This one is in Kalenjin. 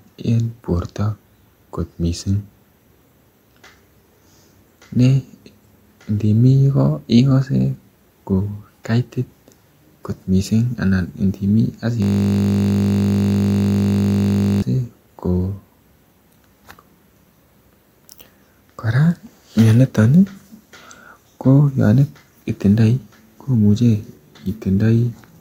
en borto kot missing ne ndimiii koo ikose ko kaitik kot missing anan ndimiii asista ikose ko. Koraa ,mioniton ko yon itindoi ko imuche itindoi